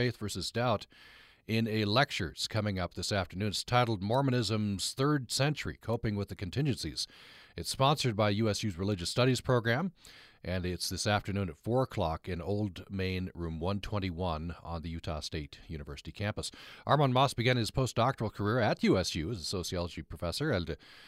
faith versus doubt, in a lecture it's coming up this afternoon. It's titled Mormonism's Third Century Coping with the Contingencies. It's sponsored by USU's Religious Studies Program, and it's this afternoon at 4 o'clock in Old Main Room 121 on the Utah State University campus. Armand Mauss began his postdoctoral career at USU as a sociology professor and